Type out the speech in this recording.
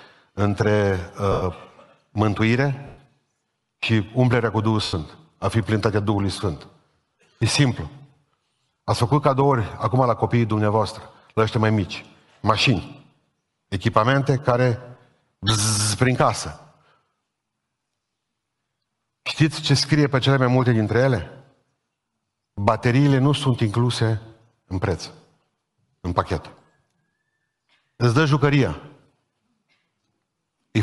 între uh, mântuire și umplerea cu Duhul Sfânt? A fi plintatea Duhului Sfânt. E simplu. Ați făcut cadouri acum la copiii dumneavoastră, la ăștia mai mici, mașini echipamente care bzzz prin casă. Știți ce scrie pe cele mai multe dintre ele? Bateriile nu sunt incluse în preț, în pachet. Îți dă jucăria. E